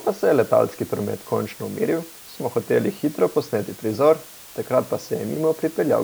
pa se je letalski promet končno umiril, smo hoteli hitro posneti prizor, takrat pa se je mimo pripeljal